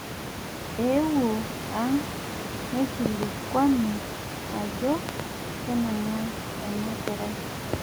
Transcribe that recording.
Eewuo enang' neikilikuanu ajo keneng'ai ena kerai